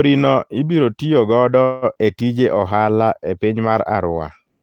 no ibiro tiyo godo e tije ohala e piny mar Arua.